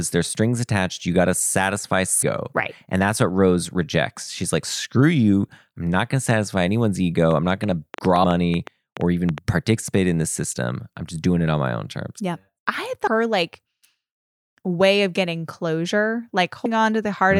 there's strings attached. You got to satisfy someone's ego. Right. And that's what Rose rejects. She's like, screw you. I'm not going to satisfy anyone's ego. I'm not going to grovel money or even participate in the system. I'm just doing it on my own terms. Yeah. I had thought her like way of getting closure. Like holding on to the heart mm.